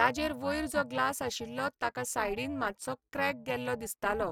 ताजेर वयर जो ग्लास आशिल्लो ताका सायडीन मातसो क्रॅक गेल्लो दिसतालो.